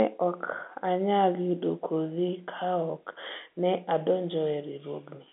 ok anyal yudo kodhi ka ok ne adonjoe riwruogni